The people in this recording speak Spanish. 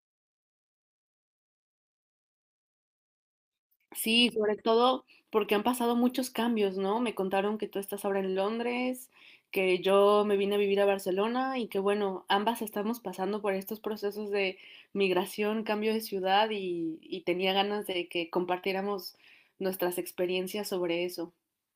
Sí, sobre todo porque han pasado muchos cambios, ¿no? Me contaron que tú estás ahora en Londres, que yo me vine a vivir a Barcelona y que bueno, ambas estamos pasando por estos procesos de migración, cambio de ciudad y, y tenía ganas de que compartiéramos nuestras experiencias sobre eso.